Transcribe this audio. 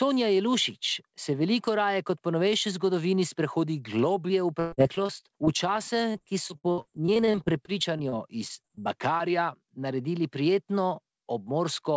Sonja Jelušić se veliko raje kot po novejši zgodovini sprehodi globlje v preteklost, v čase, ki so po njenem prepričanju iz Bakarja naredili prijetno obmorsko